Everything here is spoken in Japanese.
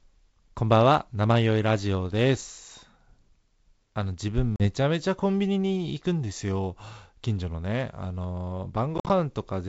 こんばんは、生酔いラジオです。あの、自分めちゃめちゃコンビニに行くんですよ。近所のね。あの、晩ご飯とか